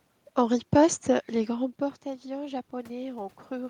En riposte, les grands porte-avions japonais ont cru